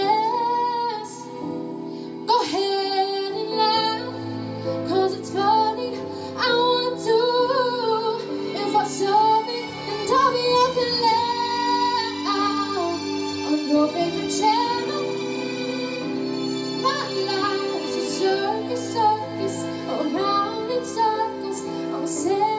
glass Go ahead and laugh Cause it's funny I